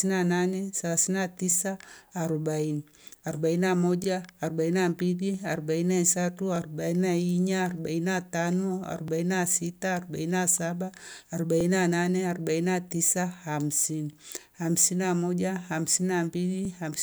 na nane. thelathini na tisa. arobaini. arobaini na imu. arobaini na ivili. arobaini na isatyu. arobaini na inya. arobaini na tanu. arobaini na sita. arobaini na saba. arobaini na nane. arobaini na tisa. hamsini. hamsini na imu. hamsini na ivili. hamsini